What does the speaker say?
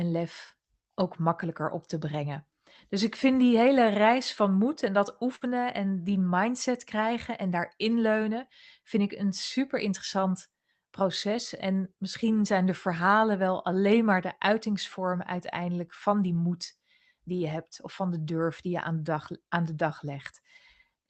en lef ook makkelijker op te brengen. Dus ik vind die hele reis van moed en dat oefenen en die mindset krijgen en daarin leunen, vind ik een super interessant proces. En misschien zijn de verhalen wel alleen maar de uitingsvorm uiteindelijk van die moed die je hebt of van de durf die je aan de dag, aan de dag legt.